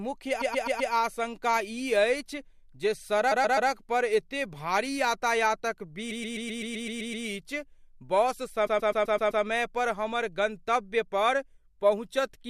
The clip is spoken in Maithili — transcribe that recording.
मुख्य आशंका ई अछि जे सड़क पर एते भारी यातायातक बीच बस समय पर हमर गन्तव्य पर पहुँचत